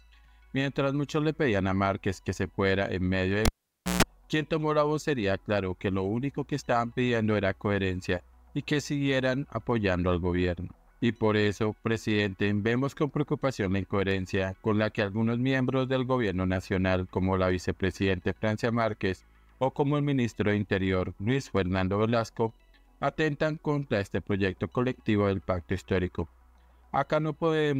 Mientras muchos le pedían a Márquez que se fuera en medio de quien tomó la voz sería claro que lo único que estaban pidiendo era coherencia y que siguieran apoyando al gobierno. Y por eso, presidente, vemos con preocupación la incoherencia con la que algunos miembros del gobierno nacional, como la vicepresidente Francia Márquez o como el ministro de Interior Luis Fernando Velasco, atentan contra este proyecto colectivo del pacto histórico. Acá no podemos